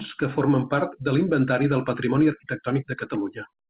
que formen part de l'Inventari del Patrimoni Arquitectònic de Catalunya.